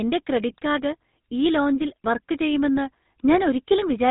എന്‍റെ credit card ഈ ലോഞ്ചിൽ വർക്ക് ചെയ്യുമെന്ന് ഞാൻ ഒരിക്കലും